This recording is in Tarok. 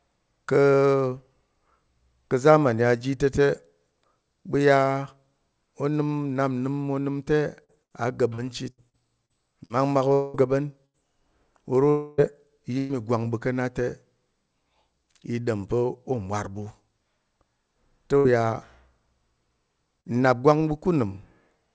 ka̱ zamani a ji yi ta̱ te, ɓu ya onəm nnap nnəm onəm te a ga̱ɓa̱n chit, mmakmak ga̱ɓa̱n uro iya̱m i gwang ɓu ka̱ na te i ɗom pa̱ o mwar ɓu te uya, nnap gwang ɓu ku nəm